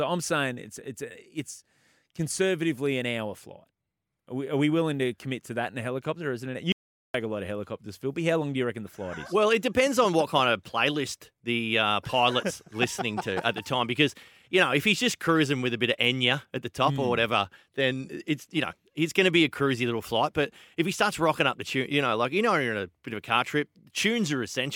I'm saying it's it's it's conservatively an hour flight. Are we, willing to commit to that in a helicopter? Isn't it you? take a lot of helicopters, Philpy. How long do you reckon the flight is? Well, it depends on what kind of playlist the uh, pilot's listening to at the time, because you know if he's just cruising with a bit of Enya at the top mm. or hmm. whatever, then it's you know it's going to be a cruisy little flight. But if he starts rocking up the tune, you know, like you know, you're in a bit of a car trip. Tunes are essential,